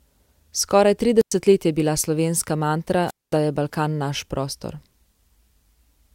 Skoraj trideset let je bila slovenska mantra, da je Balkan naš prostor.